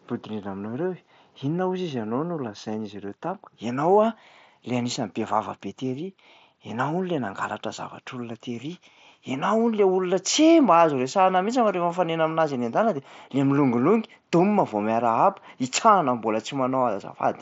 mpifanolo-bodirindra aminao ireo e! Inona hozy izy ianao no nolazain'izy ireo tamiko? Ianao lay anisan'ny be vava be tery, ianao hony lay nangalatra zavatr'olona tery, ianao hony lay olona tsy mba azo resahana mihitsy fa rehefa mifanena aminazy eny an-dàlana de le milongilongy, domina vao miarahaba. Itsahana mbola tsy manao azafady